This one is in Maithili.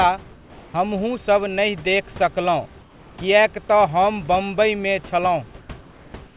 हमहुँसब नहि देख सकलहुँ किएक तऽ हम बम्बइमे छलहुँ।